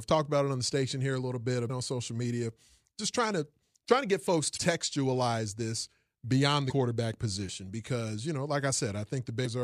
talked about it on the station here a little bit. I've on social media, just trying to trying to get folks contextualize this beyond quarterback position because you know, like I said, I think the Bears